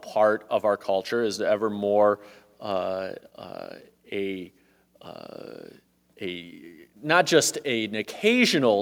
part of our culture, is ever more uh, uh, a uh, a not just a, an occasional